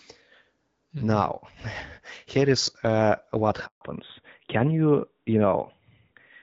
Mm. Now, here is uh, what happens. Can you, you know,